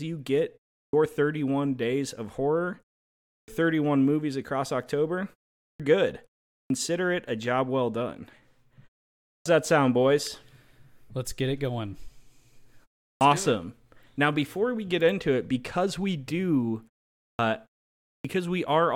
you get your 31 days of horror 31 movies across October, good. Consider it a job well done. that sound, boys? Let's get it going. awesome. It. Now, before we get into it, because we do, uh, because we are